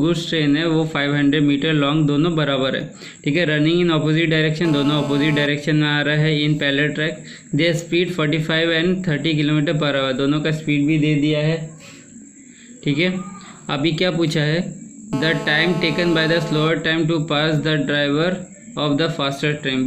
goods train है वो five hundred metre long दोनों बराबर है ठीक है रनिंग इन अपोजिट डायरेक्शन दोनों अपोजिट डायरेक्शन में आ रहा है in parallel track the speed forty five and thirty kilometre per hour दोनों का स्पीड भी दे दिया है ठीक है अभी क्या पूछा है the time taken by the slower time to pass the driver of the faster train